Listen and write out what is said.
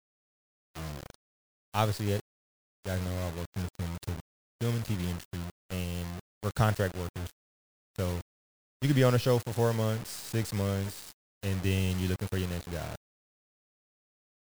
um, obviously uh, you guys know I worked in the film t- film and TV industry, and we're contract workers, so you could be on a show for four months, six months, and then you're looking for your next job.